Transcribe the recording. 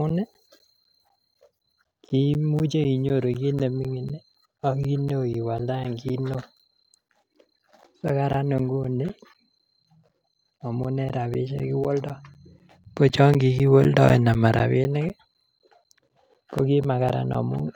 kiimuche inyoru kit nemingin ak iwaldaen kit neo so kararan inguni kiwaldo ko chon kikiwaldoen ama rabinik ko ki makararan amun